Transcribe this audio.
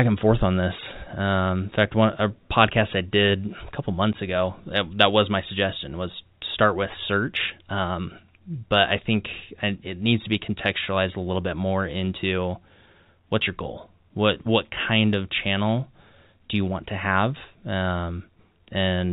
and forth on this. Um, in fact, one a podcast I did a couple months ago that, that was my suggestion was start with search. Um, but I think it needs to be contextualized a little bit more into what's your goal, what what kind of channel do you want to have, um, and